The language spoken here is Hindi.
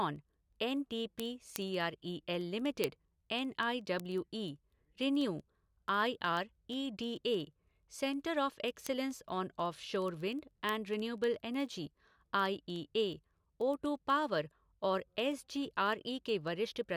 N T P C R E L limited, N I W E, ReNew, I R E D A, centre of excellence on offshore wind and renewable energy, I E A, O two power और एस जी आर ई के वरिष्ठ